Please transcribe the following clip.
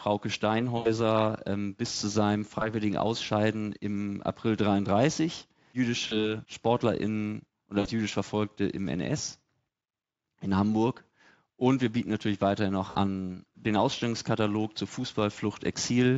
Frauke Steinhäuser ähm, bis zu seinem freiwilligen Ausscheiden im April 33 jüdische SportlerInnen und jüdisch Verfolgte im NS in Hamburg. Und wir bieten natürlich weiterhin auch an den Ausstellungskatalog zur Fußballflucht Exil